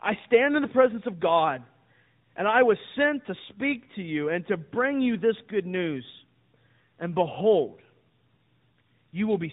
I stand in the presence of God, and I was sent to speak to you and to bring you this good news. And behold, you will be